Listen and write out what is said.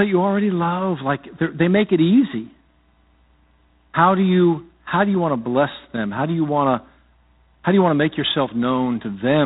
that you already love like they make it easy how do you how do you want to bless them how do you want to how do you want to make yourself known to them